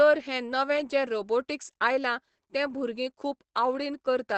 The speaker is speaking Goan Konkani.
तर हें नवें जें रोबोटिक्स आयलां तें भुरगीं खूब आवडीन करतात.